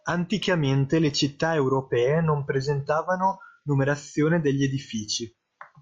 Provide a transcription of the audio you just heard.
Anticamente le città europee non presentavano numerazione degli edifici.